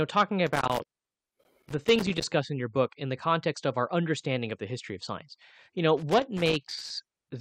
talking about the things you discuss in your book in the context of our understanding of the history of science. You know, what makes